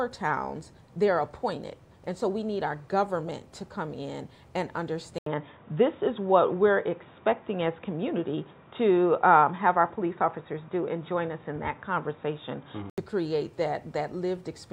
towns, they're appointed. And so we need our government to come in and understand this is what we're expecting as community to um, have our police officers do and join us in that conversation mm-hmm. to create that, that lived